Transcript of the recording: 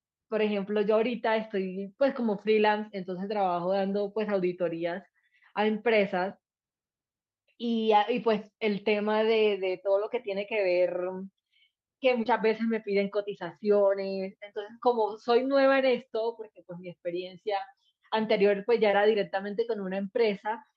por ejemplo, yo ahorita estoy pues como freelance, entonces trabajo dando pues auditorías a empresas y, a- y pues el tema de, de todo lo que tiene que ver que muchas veces me piden cotizaciones. Entonces, como soy nueva en esto, porque pues mi experiencia anterior pues ya era directamente con una empresa,